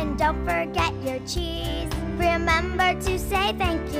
and don't forget your cheese. Remember to say thank